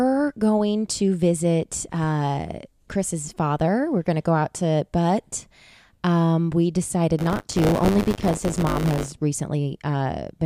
were going to visit uh, Chris's father. We're going to go out to, but um, we decided not to, only because his mom has recently uh, been